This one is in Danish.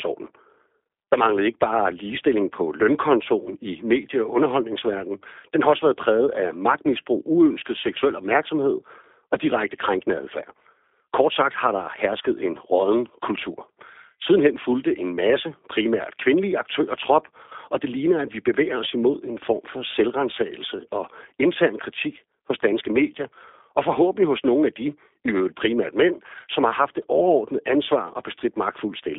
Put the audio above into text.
dagsorden – der manglede ikke bare ligestilling på lønkontoen i medie- og underholdningsverdenen. Den har også været præget af magtmisbrug, uønsket seksuel opmærksomhed og direkte krænkende adfærd. Kort sagt har der hersket en råden kultur. Sidenhen fulgte en masse, primært kvindelige aktører, trop, og det ligner, at vi bevæger os imod en form for selvrensagelse og intern kritik hos danske medier, og forhåbentlig hos nogle af de, i øvrigt primært mænd, som har haft det overordnede ansvar og bestridt magtfulde stillinger.